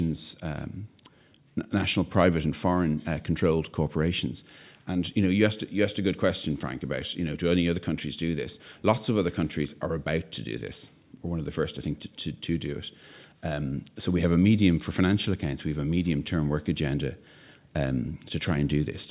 um, national, private, and foreign uh, controlled corporations. And you know, you asked, you asked a good question, Frank, about you know, do any other countries do this? Lots of other countries are about to do this. We're one of the first, I think, to, to, to do it. Um, so we have a medium for financial accounts. We have a medium-term work agenda um, to try and do this,